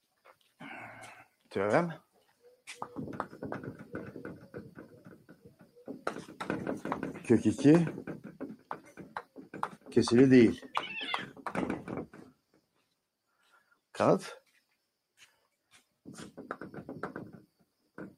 Teorem. Kök 2 kesili değil. Kanıt